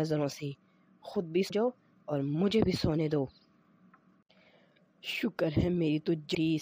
नज़रों से ख़ुद भी जाओ और मुझे भी सोने दो शुक्र है मेरी तो छूटी